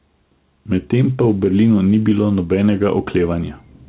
Medtem pa v Berlinu ni bilo nobenega oklevanja.